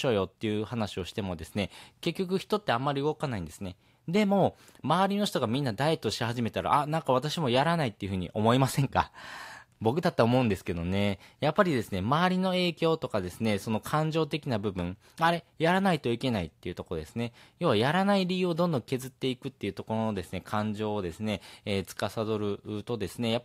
しょうよっていう話をしてもですね、結局人ってあんまり動かないんですね。でも、周りの人がみんなダイエットし始めたら、あ、なんか私もやらないっていうふうに思いませんか僕だったら思うんですけどね、やっぱりですね、周りの影響とかですね、その感情的な部分、あれ、やらないといけないっていうところですね。要は、やらない理由をどんどん削っていくっていうところのですね、感情をですね、えー、司るとですね、やっぱ